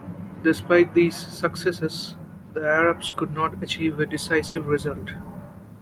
Despite these successes, the Arabs could not achieve a decisive result.